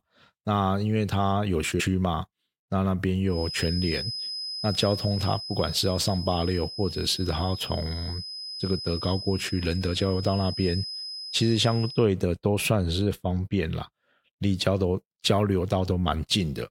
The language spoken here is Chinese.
那因为它有学区嘛，那那边又有全联，那交通它不管是要上八六，或者是它从这个德高过去仁德交流道那边，其实相对的都算是方便啦。立交都。交流道都蛮近的，